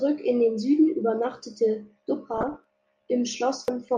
zurück in den Süden übernachtete Dubh im Schloss von